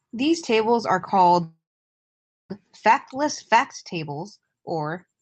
These tables are called "factless fact tables", or